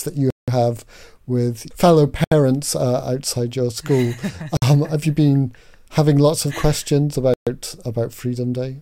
that you have with fellow parents uh, outside your school. Um, have you been having lots of questions about about Freedom Day?